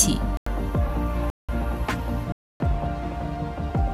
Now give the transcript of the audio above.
启。